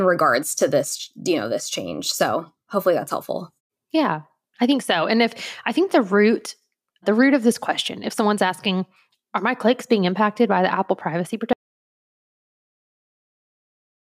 regards to this, you know, this change. So hopefully that's helpful. Yeah, I think so. And if I think the root, the root of this question, if someone's asking, are my clicks being impacted by the Apple privacy protection?